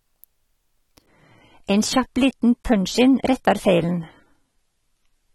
Ein kjapp liten punch-in rettar feilen.